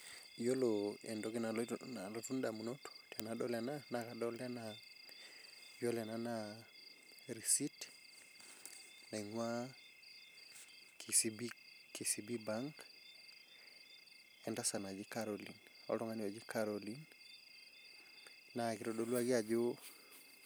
Iyiolou entoki nalotu damunot tenadol ena, naa kadolta enaa ore ena naa ee receipt nainguaa KCB Bank etasat naji Caroline, oltungani oji Caroline naa kitodolu akeyie ajo